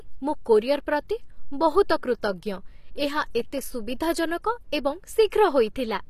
ମୁଁ କୋରିଅର୍ ପ୍ରତି ବହୁତ କୃତଜ୍ଞ, ଏହା ଏତେ ସୁବିଧାଜନକ ଏବଂ ଶୀଘ୍ର ହୋଇଥିଲା।